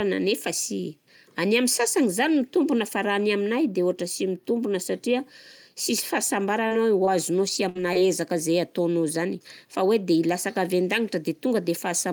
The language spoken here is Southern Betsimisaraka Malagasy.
nefa sy-, agny amin'ny sasagny zany mitombona fa raha aminay de ôhatran'ny sy mitombona satria sisy fahasambarana hoe ho azonao sy amina ezaka zay ataonao zany fa hoe de ilasaka avy an-dangitry de tonga de